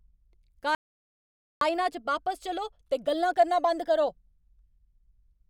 लाइना च बापस चलो ते गल्लां करना बंद करो।